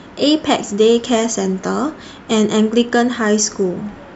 Apex Day Care Centre and Anglican High School